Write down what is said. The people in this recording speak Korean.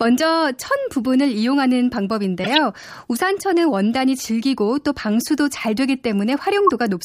먼저 천 부분을 이용하는 방법인데요. 우산천은 원단이 질기고 또 방수도 잘 되기 때문에 활용도가